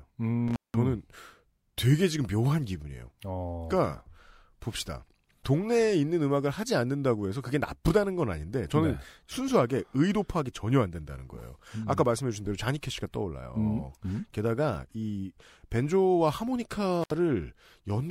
음... 저는 되게 지금 묘한 기분이에요. 어... 그러니까 봅시다. 동네에 있는 음악을 하지 않는다고 해서 그게 나쁘다는 건 아닌데 저는 네. 순수하게 의도 파악이 전혀 안 된다는 거예요. 음. 아까 말씀해 주신 대로 자니 캐시가 떠올라요. 음. 음. 게다가 이 벤조와 하모니카를